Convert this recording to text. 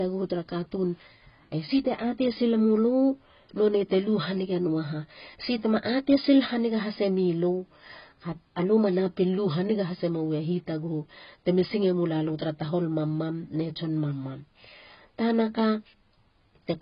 hitaguhu tara katun. esi te atei silemulu. nonei te lu hanige no a ha. si tema atei sil haniga hasemilu. alu manapin lu haniga hase mowi a hitaguhu temi singemula lu tara tahol mamam na tson mamam. Tanaka. te